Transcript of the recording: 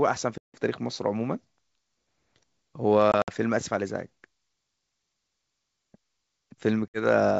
احسن فيلم في تاريخ مصر عموما هو فيلم اسف على الازعاج فيلم كده